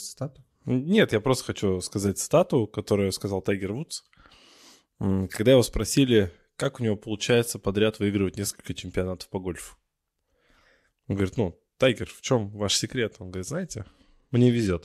цитату? Нет, я просто хочу сказать цитату, которую сказал Тайгер Вудс. Когда его спросили, как у него получается подряд выигрывать несколько чемпионатов по гольфу. Он говорит, ну, Тайгер, в чем ваш секрет? Он говорит, знаете, мне везет.